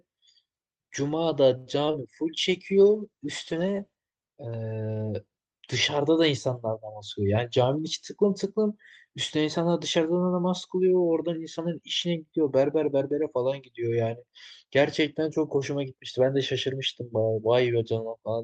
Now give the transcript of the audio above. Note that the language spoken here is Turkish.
Cuma'da cami full çekiyor. Üstüne Ee, dışarıda da insanlar namaz kılıyor. Yani caminin içi tıklım tıklım. Üstüne insanlar dışarıdan da namaz kılıyor. Oradan insanların işine gidiyor. Berber berbere falan gidiyor yani. Gerçekten çok hoşuma gitmişti. Ben de şaşırmıştım. Vay, vay be canına falan